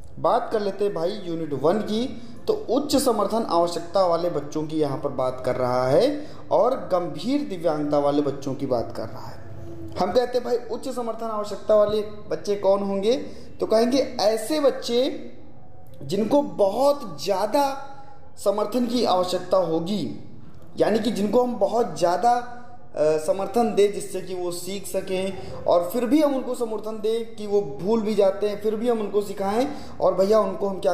बात कर लेते भाई यूनिट वन की तो उच्च समर्थन आवश्यकता वाले बच्चों की यहाँ पर बात कर रहा है और गंभीर दिव्यांगता वाले बच्चों की बात कर रहा है हम कहते हैं भाई उच्च समर्थन आवश्यकता वाले बच्चे कौन होंगे तो कहेंगे ऐसे बच्चे जिनको बहुत ज़्यादा समर्थन की आवश्यकता होगी यानी कि जिनको हम बहुत ज़्यादा समर्थन दे जिससे कि वो सीख सकें और फिर भी हम उनको समर्थन दें कि वो भूल भी जाते हैं फिर भी हम उनको सिखाएं और भैया उनको हम क्या